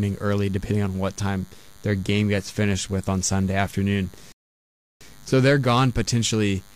early, depending on what time their game gets finished with on Sunday afternoon. So they're gone potentially